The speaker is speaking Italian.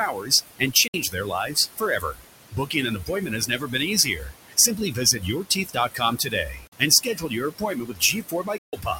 hours and change their lives forever. Booking an appointment has never been easier. Simply visit yourteeth.com today and schedule your appointment with G4 by Golpa.